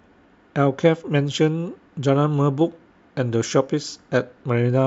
Alkaff Mansion Jalan Merbok and The Shoppes At Marina